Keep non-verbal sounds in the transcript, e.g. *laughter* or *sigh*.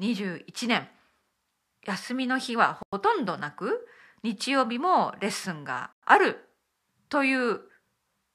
2021 *laughs* 年休みの日はほとんどなく日曜日もレッスンがあるという